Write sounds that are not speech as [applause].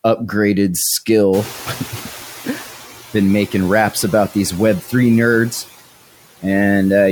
upgraded skill. [laughs] been making raps about these Web3 nerds. And uh,